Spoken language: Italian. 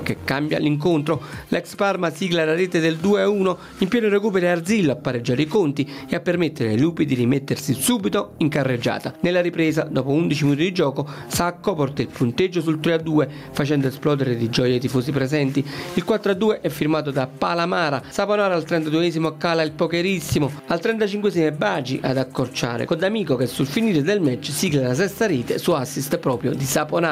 che cambia l'incontro. L'ex Parma sigla la rete del 2-1, in pieno recupero Arzillo a pareggiare i conti e a permettere ai Lupi di rimettersi subito in carreggiata. Nella ripresa, dopo 11 minuti di gioco, Sacco porta il punteggio sul 3-2 facendo esplodere di gioia i tifosi presenti. Il 4-2 è firmato da Palamara. Saponara al 32esimo cala il pokerissimo al 35esimo Bagi ad accorciare con D'Amico che sul finire del match sigla la sesta rete su assist proprio di Saponara.